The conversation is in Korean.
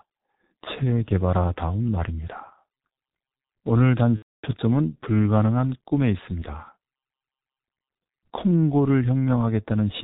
체게바라다운 말입니다. 오늘 단상의 초점은 불가능한 꿈에 있습니다. 콩고를 혁명하겠다는